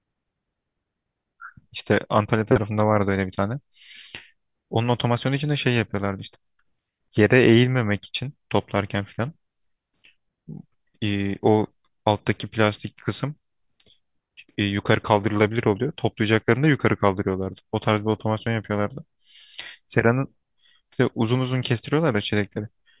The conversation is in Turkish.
İşte Antalya tarafında vardı öyle bir tane. Onun otomasyonu için de şey yapıyorlardı işte. Yere eğilmemek için toplarken falan. e, o alttaki plastik kısım e, yukarı kaldırılabilir oluyor. Toplayacaklarını da yukarı kaldırıyorlardı. O tarz bir otomasyon yapıyorlardı. Sera'nın bir de uzun uzun kestiriyorlar ya çilekleri.